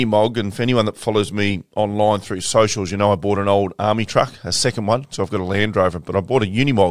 Unimog, and for anyone that follows me online through socials, you know I bought an old army truck, a second one. So I've got a Land Rover, but I bought a Unimog